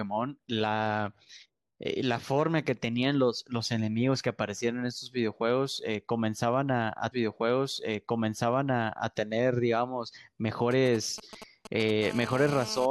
Pokémon, la eh, la forma que tenían los, los enemigos que aparecieron en estos videojuegos eh, comenzaban a, a tener, digamos, mejores, eh, mejores